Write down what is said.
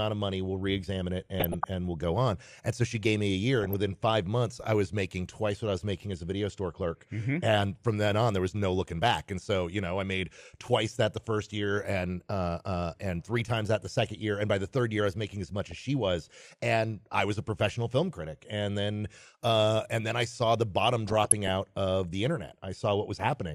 amount of money, we'll re-examine it and and we'll go on. And so she gave me a year, and within five months, I was making twice what I was making as a video store clerk. Mm-hmm. And from then on, there was no looking back. And so you know, I made twice that the first year, and uh, uh and three times that the second year, and by the third year, I was making as much as she was. And I was a professional film critic. And then uh, and then I saw the bottom dropping out of the internet. I saw what was happening